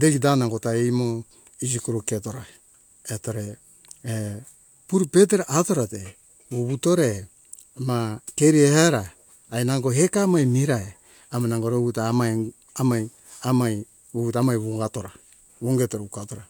day da nangota ai mo izi kuro ketora etore puru petera atorate te wuwu tore ma keri eara ai nango heka mai mirai amo nango ro uta amai amai amai wuwu ta amai wuwu atora wongeto wuwu atora